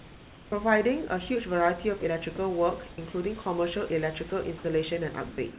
providing A huge variety of electrical work including commercial electrical installation and upgrades